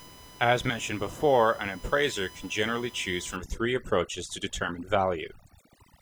As mentioned before, an appraiser can generally choose from three approaches to determine value.